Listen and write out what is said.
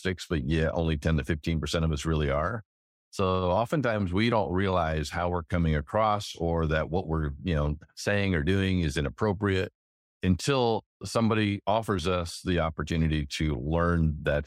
but yeah, only ten to fifteen percent of us really are. So oftentimes we don't realize how we're coming across or that what we're, you know, saying or doing is inappropriate until somebody offers us the opportunity to learn